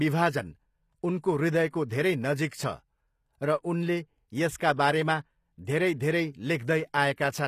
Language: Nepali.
विभाजन उनको हृदयको धेरै नजिक छ' र उनले 'यसका बारेमा धेरै धेरै लेख्दै आएका